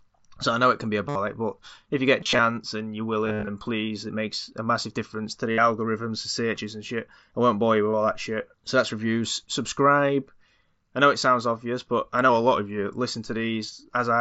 So I know it can be a bollock, but if you get chance and you're willing, then please, it makes a massive difference to the algorithms, the searches and shit. I won't bore you with all that shit. So that's reviews. Subscribe. I know it sounds obvious, but I know a lot of you listen to these as I